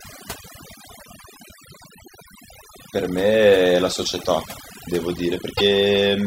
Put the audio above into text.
Per me è la società, devo dire, perché